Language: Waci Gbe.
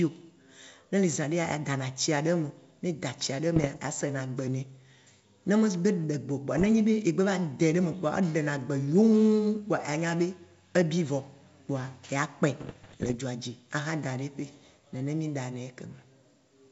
o, ne li zã ɖe adana tsia ɖe eme, ne da tsia ɖe mea, asena gbe nɛ. Ne me gbe ɖe gbe o kpoa ne nye be egbe va dae ɖe me kpoa, eɖena gbe nyoŋu kpoa anya be ebi vɔ kpoa ya kpɛ le dzoadzi axa da ɖɛ, nene mì ɖanɛ ke.